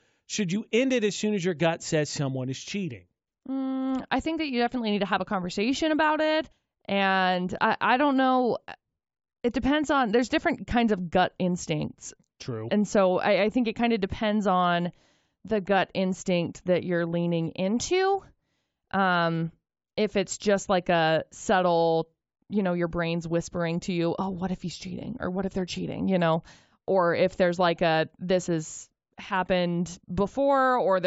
should you end it as soon as your gut says someone is cheating? Mm, I think that you definitely need to have a conversation about it. And I, I don't know. It depends on, there's different kinds of gut instincts. True. And so I, I think it kind of depends on the gut instinct that you're leaning into. Um, if it's just like a subtle you know, your brain's whispering to you, oh, what if he's cheating? Or what if they're cheating, you know? Or if there's like a, this has happened before, or